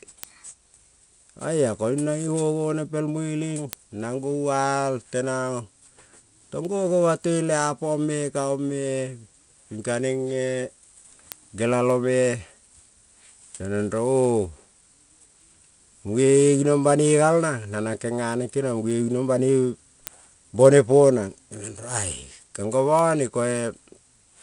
oia koiung nange ngo go-neng pel mueleng nang-go-val tenang tong go-gova le apangme kaong-me ka-neng gelo-me ka-neng rong muge ginong banoi galnang na nang kenga neng keniong muge ginong banoi bone po-nang geniong rong gengo mo-ne koe